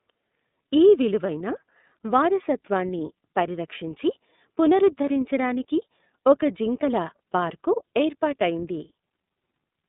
ఈ విలువైన వారసత్వాన్ని పరిరక్షించి పునరుద్ధరించడానికి ఒక జింకల పార్కు ఏర్పాటైంది.